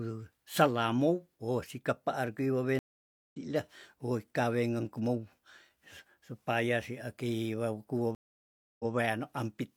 salamou woh sike paar ki wewene itilah woh ika wengeng kumou supaya si eki waku weweano ampit